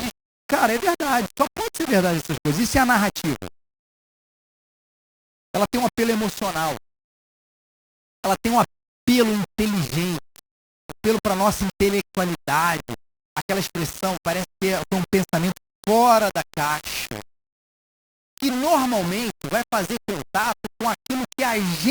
diz, cara, é verdade, só pode ser verdade essas coisas. Isso é a narrativa. Ela tem um apelo emocional. Ela tem um apelo inteligente, um apelo para nossa intelectualidade. Aquela expressão parece que é, foi um pensamento fora da caixa, que normalmente vai fazer contato com aquilo que a gente